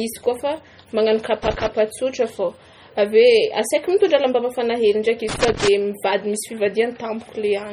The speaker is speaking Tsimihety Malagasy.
koa fa magnano kapakapa tsotra fao avy eo asaiko mitondra lamba mafana hely ndraiky izy sao de miva- misy fivadihany tampoko le